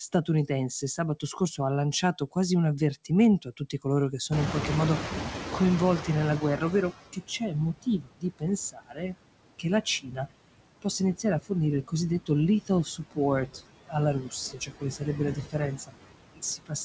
statunitense. Sabato scorso ha lanciato quasi un avvertimento a tutti coloro che sono in qualche modo coinvolti nella guerra, ovvero che c'è motivo di pensare che la Cina possa iniziare a fornire il cosiddetto lethal support alla Russia, cioè quale sarebbe la differenza si passerebbe